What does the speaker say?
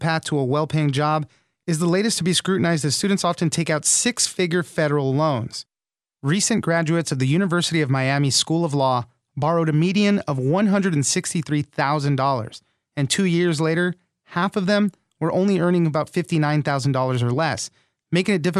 path to a well paying job, is the latest to be scrutinized as students often take out six figure federal loans. Recent graduates of the University of Miami School of Law borrowed a median of $163,000, and two years later, half of them were only earning about $59,000 or less, making it difficult